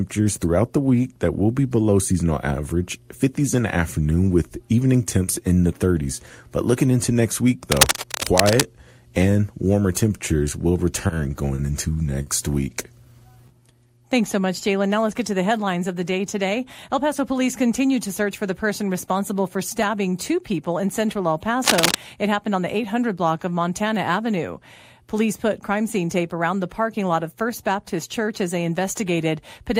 temperatures throughout the week that will be below seasonal average, 50s in the afternoon with evening temps in the 30s. But looking into next week though, quiet and warmer temperatures will return going into next week. Thanks so much, Jalen. Now let's get to the headlines of the day today. El Paso police continue to search for the person responsible for stabbing two people in central El Paso. It happened on the 800 block of Montana Avenue. Police put crime scene tape around the parking lot of First Baptist Church as they investigated.